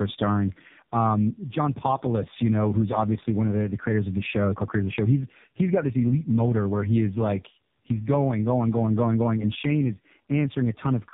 are starring. Um, John Popolis, you know, who's obviously one of the, the creators of the show, co-creators of the show. He's he's got this elite motor where he is like He's going, going, going, going, going. And Shane is answering a ton of